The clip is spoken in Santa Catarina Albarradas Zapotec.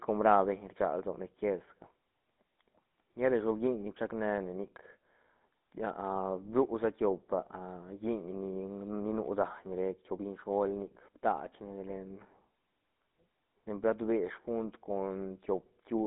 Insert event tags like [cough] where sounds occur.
com ra beñ rsag lsone quiesga lla de shobilliñ ni bchac ne ne nic [hesitation] bru sa tiop [hesitation] lliñ ni nu daiñ rec lliñ sgol nic btachne len plat besh gunt con tiop bkiush